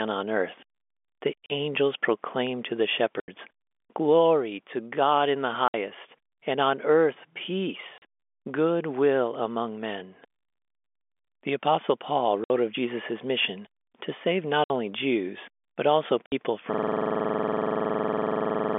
on earth, the angels proclaimed to the shepherds, Glory to God in the highest, and on earth peace Good will among men. The Apostle Paul wrote of Jesus' mission to save not only Jews, but also people from